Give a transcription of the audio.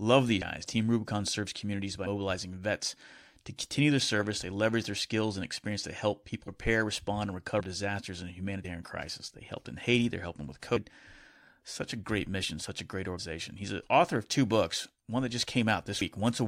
Love these guys. Team Rubicon serves communities by mobilizing vets to continue their service. They leverage their skills and experience to help people prepare, respond, and recover disasters and humanitarian crises. They helped in Haiti, they're helping with COVID. Such a great mission, such a great organization. He's an author of two books, one that just came out this week, Once a